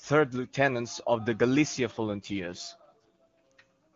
Third Lieutenant of the Galicia Volunteers.